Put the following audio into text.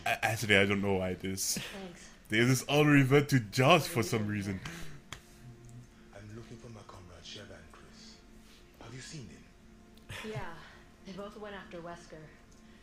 actually I don't know why this. Thanks. They all revert to Josh for some reason. both went after Wesker.